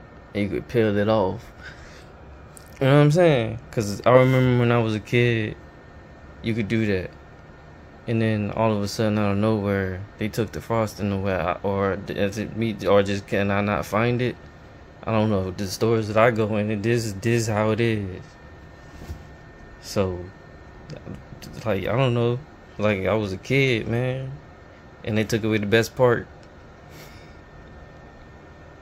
and you could peel it off. You know what I'm saying? Cause I remember when I was a kid, you could do that, and then all of a sudden out of nowhere, they took the frosting away, or does it me, or just can I not find it? I don't know. The stores that I go in, this this is how it is. So, like, I don't know. Like, I was a kid, man. And they took away the best part.